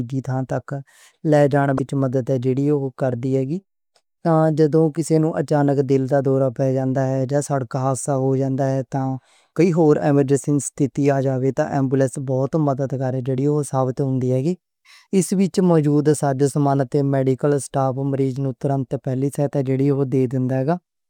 دُوجی تھاں تک لے جان وچ مدد کر دی ہے۔ جدوں کسے نوں اچانک دل دا دورہ پہ جاندا ہے یا سڑک حادثہ ہو جاندا ہے تے کئی ہور ایمرجنسی سچویشن آ جاوے تاں ایمبولنس بہت اہم ہوندی ہے۔ اس وچ موجود ساز و سامان تے میڈیکل سٹاف مریض نوں فوری پہلی سہولت دے دِندا ہے۔